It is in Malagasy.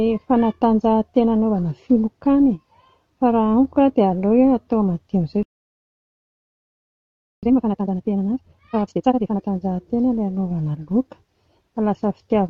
fanatanjahantena anaovana filokana e fa raha amiko aloha dia aleo hoe hatao madio amin'izay izay no maha-fanatanjahantena an'azy, fa tsy dia tsara ilay fanatanjahantena no anaovana loka fa lasa